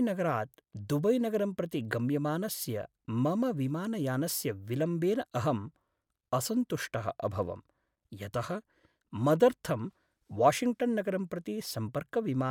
चेन्नैनगरात् दुबैनगरं प्रति गम्यमानस्य मम विमानयानस्य विलम्बेन अहं असन्तुष्टः अभवं यतः मदर्थं वाशिङ्ग्टन्नगरं प्रति सम्पर्कविमानयानस्य